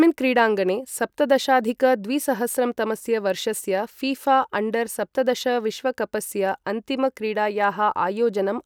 क्रीडाङ्गणे सप्तदशाधिक द्विसहस्रं तमस्य वर्षस्य फीफा अण्डर सप्तदश विश्वकपस्य अन्तिम क्रीडायाः आयोजनम्